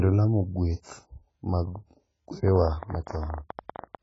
lamo gueth mag kwerewa machon,